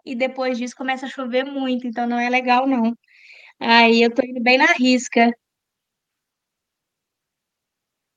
e depois disso começa a chover muito, então não é legal não. Aí eu tô indo bem na risca.